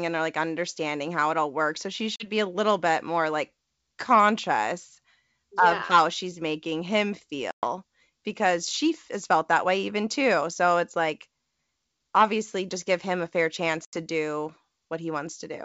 and are like understanding how it all works. So she should be a little bit more like conscious yeah. of how she's making him feel because she has felt that way even too. So it's like, obviously, just give him a fair chance do what he wants to do.